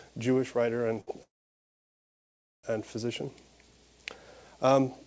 Jewish writer and, and physician. Um,